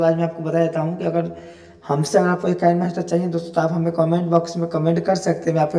आज मैं आपको बता देता हूँ कि अगर हमसे अगर आपको काइन मास्टर चाहिए दोस्तों तो आप हमें कमेंट बॉक्स में कमेंट कर सकते हैं मैं